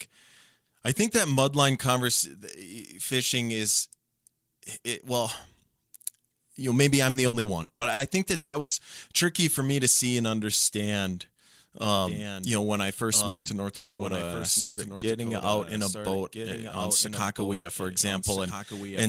I think that mudline converse fishing is it well, you know maybe I'm the only one, but I think that that was tricky for me to see and understand. Um, you know, when I first to North Dakota and I started getting out in a boat eh, on Sakakawea, for example, and and seeing